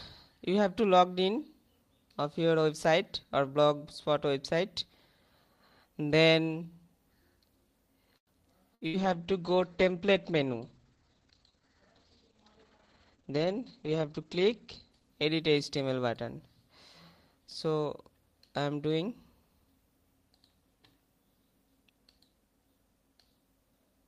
you have to logged in of your website or blogspot website then you have to go template menu then you have to click edit html button so i am doing